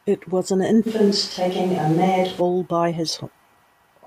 It was an infant taking a mad bull by his